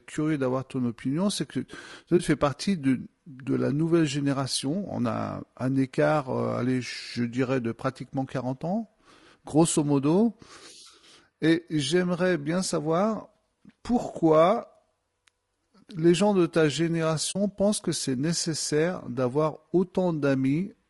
curieux d'avoir ton opinion, c'est que toi, fais partie de, de la nouvelle génération. On a un écart, euh, allez, je dirais, de pratiquement 40 ans, grosso modo. Et j'aimerais bien savoir pourquoi les gens de ta génération pensent que c'est nécessaire d'avoir autant d'amis.